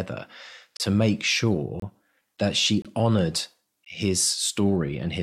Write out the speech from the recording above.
Heather to make sure that she honored his story and